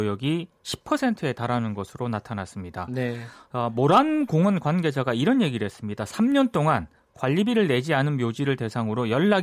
묘역이 10%에 달하는 것으로 나타났습니다. 네. 어, 모란공원 관계자가 이런 얘기를 했습니다. 3년 동안 관리비를 내지 않은 묘지를 대상으로 연락이